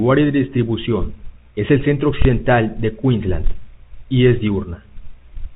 área de distribución es el centro occidental de Queensland y es diurna.